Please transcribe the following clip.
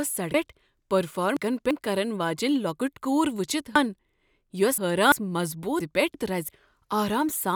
سڑکن پیٹھ پرفارم کرن واجیٚنۍ لۄکٕٹ کور ؤچھتھ حٲران یس مظبوط رزِ پیٹھ آرام سان